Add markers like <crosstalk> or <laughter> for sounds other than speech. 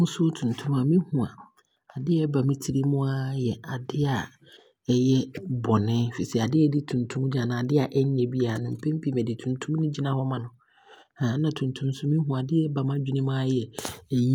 ahosuo tuntum a, me hu a, adeɛ a ɛba me tirim aa yɛ adeɛ a ɛyɛ bɔne, ɛfisɛ adeɛ a yɛde tuntum yɛ anaa adeɛ a ɛnnyɛ biaa no mpen pii bɛde tuntum ne gyina hɔ ma no, <hesitation> nna tuntum nso mehu a adeɛ ɛba m'adwene mu aa yɛ